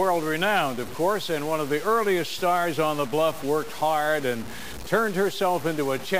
world renowned, of course, and one of the earliest stars on the bluff worked hard and turned herself into a